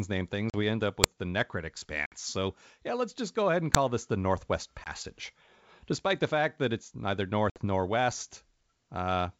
name things, we end up with the Nekrit Expanse. So, yeah, let's just go ahead and call this the Northwest Passage. Despite the fact that it's neither north nor west, uh,